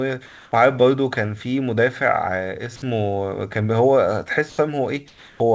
نوير وعارف برضه كان في مدافع آه، اسمه كان هو تحس فاهم هو ايه هو